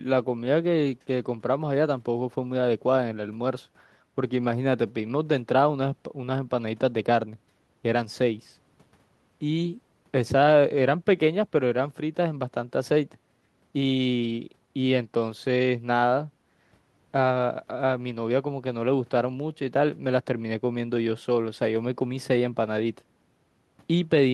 la comida que, que compramos allá tampoco fue muy adecuada en el almuerzo, porque imagínate, pedimos de entrada unas, unas empanaditas de carne, que eran seis, y esas eran pequeñas, pero eran fritas en bastante aceite, y, y entonces nada, a, a mi novia como que no le gustaron mucho y tal, me las terminé comiendo yo solo, o sea, yo me comí seis empanaditas. y pedimos